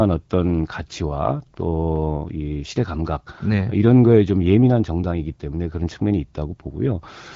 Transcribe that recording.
어떤 가치와 또 이 시대 감각 네. 이런 거에 좀 예민한 정당이기 때문에 그런 측면이 있다고 보고요.